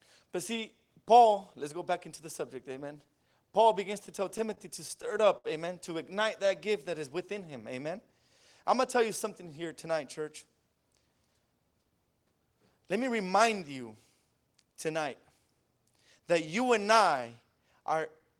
But see, Paul, let's go back into the subject, amen. Paul begins to tell Timothy to stir it up, amen, to ignite that gift that is within him, amen. I'm going to tell you something here tonight, church. Let me remind you tonight that you and I are